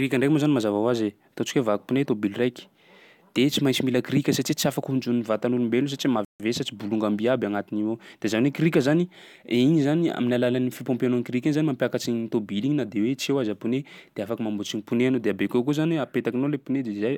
krika ndray moa zany mazava hoazy e, ataontsika hoe vaky pneu tômbily raiky de tsy maintsy mila krika satsia tsy afaky onjon'ny vatan'olombelo satsia mavesatsy bolongam-by iaby agnatin'io ao. De zany hoe krika zany, igny zany amin'ny alalan'ny fipaompenao ny krika iny zany mampiakatsy igny tômbily igny na de hoe tsy eo aza pneu. De afaky mamboatsy ny pneu anao de abekeo koa zany apetakinao le pneu de zay